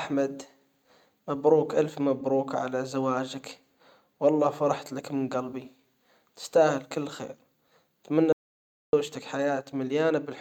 احمد مبروك الف مبروك على زواجك والله فرحت لك من جلبي تستاهل كل خير أتمنى ولزوجتك حياة مليانة بالحب